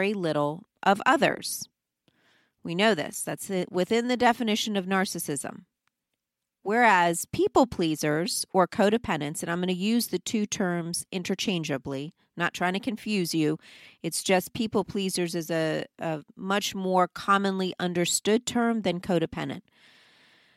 little of others. We know this. That's within the definition of narcissism. Whereas people pleasers or codependents, and I'm going to use the two terms interchangeably, not trying to confuse you, it's just people pleasers is a, a much more commonly understood term than codependent.